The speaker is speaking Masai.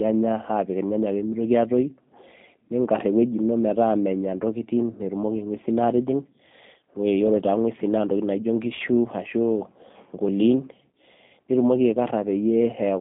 irnyanya aapik irnyanya pee mitoki aatoyu, niing'ar ewueji ino metaa menya ntokitin, metumoki ng'uesin aatijing'. Ore iyiolo taa ng'uesin naa ntokitin naijo inkishu ashu nkooli, nitumoki aikara peyie eeku